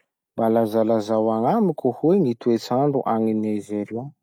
Mba lazalazao agnamiko hoe gny toetsandro agny Nizeria?